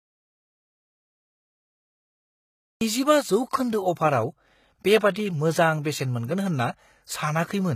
75 जौखोन्दो अफाराव बेबादि मोजां बेसेन मोनगोन होन्ना सानाखैमोन!